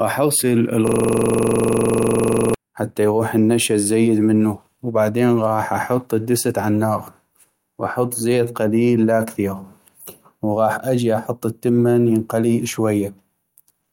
غاح اغسل الغز حتى يغوح النشأ الزيد منو ،وبعدين غاح احط الدست عالناغ واحط زيت قليل لا كثيغ ،وغاح اجي احط التمن ينقلي شوي ،